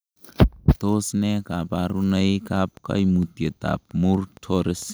Tos nee koburonoikab koimutietab Muir Torre